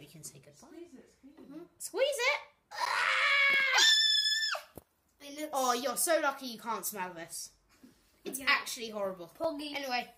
we can say goodbye. Squeeze it. Squeeze it. Mm-hmm. Squeeze it. Ah! it looks... Oh, you're so lucky you can't smell this. It's yeah. actually horrible. Poggy. Anyway,